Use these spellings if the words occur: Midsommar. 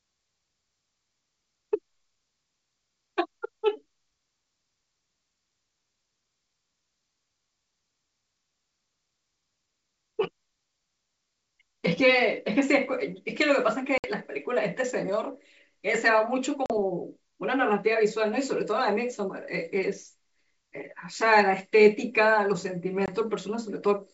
Es que, es que sí, es, co- es que lo que pasa es que las películas de este señor eh, se va mucho como una narrativa visual, ¿no? Y sobre todo la de Midsommar, eh, es, eh, o sea, la estética, los sentimientos, personas, sobre todo el